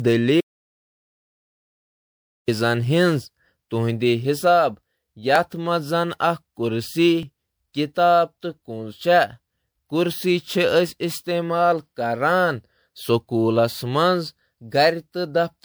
چیزن مُتعلق اکھ دٔلیٖل یتھ کٔنۍ زَن کرسی، اکھ کِتاب تہٕ اکھ کُنٛز۔ کرسی چِھ سکول تہٕ دفترن